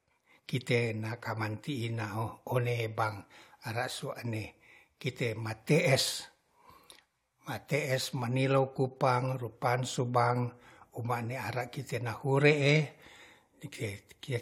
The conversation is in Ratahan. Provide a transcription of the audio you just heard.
kite namakaman ti na one bank ara sua'ne kite mate'es manilou kupang rupan subank uba'ne ara kite nahure'e ike kite